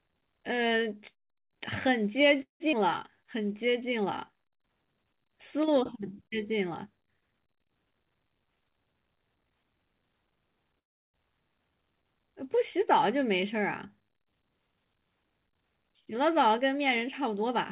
呃，很接近了，很接近了，思路很接近了。呃不洗澡就没事儿啊，洗了澡跟面人差不多吧，